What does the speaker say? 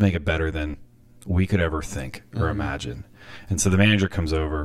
make it better than we could ever think or mm-hmm. imagine. And so the manager comes over